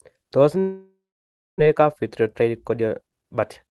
Tos achon kabarunaik ab Vitreotinochoroidopathy